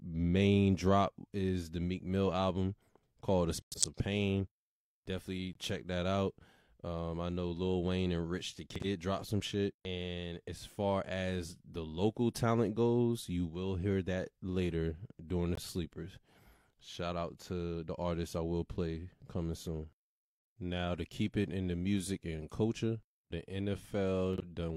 main drop is the Meek Mill album called "Expensive Pain." Definitely check that out. Um, I know Lil Wayne and Rich the Kid dropped some shit. And as far as the local talent goes, you will hear that later during the sleepers. Shout out to the artists I will play coming soon. Now to keep it in the music and culture, the NFL done